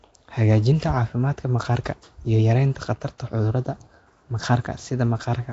hagaajinta caafimaadka maqaarka iyo yaraynta khatarta cudurrada maqaarka sida maqaarka